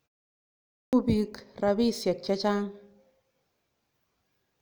piik rapisyek che chang'.